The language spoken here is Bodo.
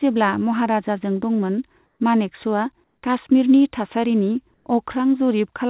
जेब्ला महाराजाजों दंमोन, मानेकश'आ काश्मिरनि थासारिनि अख्रां जरिब